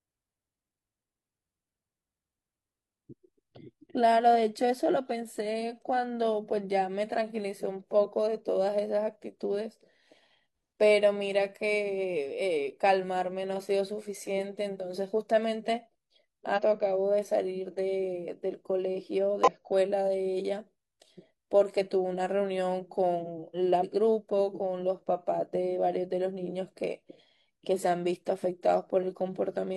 Claro, de hecho eso lo pensé cuando pues ya me tranquilicé un poco de todas esas actitudes, pero mira que eh, calmarme no ha sido suficiente, entonces justamente hace rato acabo de salir de, del colegio, de escuela de ella. porque tuvo una reunión con la del grupo, con los papás de varios de los niños que, que se han visto afectados por el comportamiento